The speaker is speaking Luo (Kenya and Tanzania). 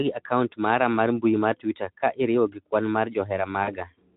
gi akant mara mar mbui mar twita ka iriwo gi kwan mar johera maga